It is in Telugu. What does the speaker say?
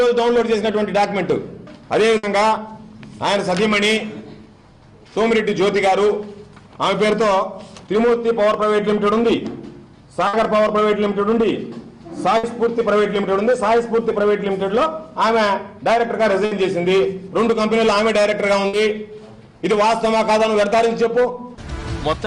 ఈరోజు డౌన్లోడ్ చేసినటువంటి డాక్యుమెంట్ అదేవిధంగా ఆయన సతీమణి సోమిరెడ్డి జ్యోతి గారు ఆమె పేరుతో త్రిమూర్తి పవర్ ప్రైవేట్ లిమిటెడ్ ఉంది సాగర్ పవర్ ప్రైవేట్ లిమిటెడ్ ఉంది సాయి స్ఫూర్తి ప్రైవేట్ లిమిటెడ్ ఉంది సాయి స్ఫూర్తి ప్రైవేట్ లిమిటెడ్ లో ఆమె డైరెక్టర్ గా రిజైన్ చేసింది రెండు కంపెనీలు ఆమె డైరెక్టర్ గా ఉంది ఇది వాస్తవమా కాదని వ్యర్థాలని చెప్పు మొత్తానికి